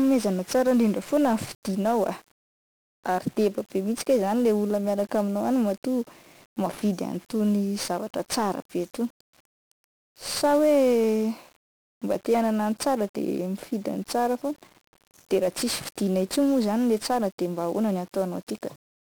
Fanomezana tsara indrindra foana no fidianao ah, ary deba be mintsy kay zany le olona miaraka aminao any matoa mahavidy an'ny itony zavatra tsara be tony, sa hoe mba te hanana ny tsara de mifidy ny tsara foana, de raha tsisy fidianay tsony moa zany le tsara de mba ahoana no ataonao ity ka?